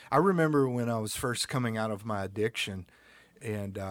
I remember when I was first coming out of my addiction and uh,